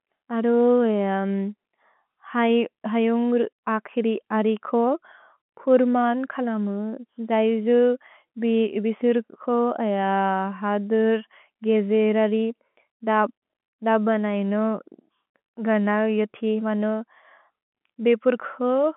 अरो हयोन्ग् अखिरि अरि को खुर्मन् खलमु। जैजु बि बिसुर्को जदुर् गेजेररि द बनय्नो गन योथि मनो बेपुर्को